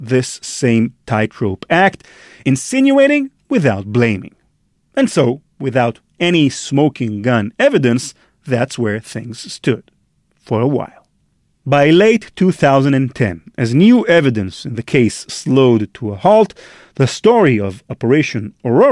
this same tightrope act, insinuating without blaming. And so, without any smoking gun evidence, that's where things stood for a while. By late 2010, as new evidence in the case slowed to a halt, the story of Operation Aurora